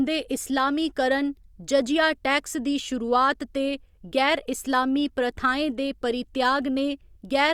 उं'दे इस्लामीकरण, जजिया टैक्स दी शुरुआत ते गैर इस्लामी प्रथाएं दे परित्याग ने गैर